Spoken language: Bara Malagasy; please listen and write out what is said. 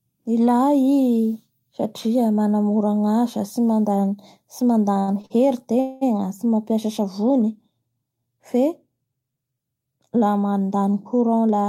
Ilay i satria manamora ny asa tsy mandany hery tegna tsy mampiasa savony fe la mandany courant la